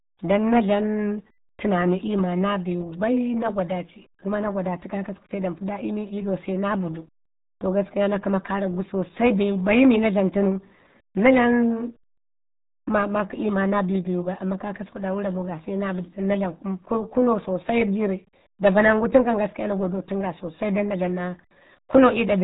don na dlamu tənaani iyu maa na biwu bai, kuma naa gwadaci se kaakasku se da mpi da ii mi ii ɗau se naa bi du. To gaskiya naa kəma karak gu sosai, be bayi mi naa dlamu tən, na dlamu maamki iyu ma naa ki biwu bai amman kaakasku ɗawu rabo ga se na bi du se dlamu kun kuno sosai jioole. Davanangu gaskiya naa godotən ga sosai don na dlamu naa kuno iiɗa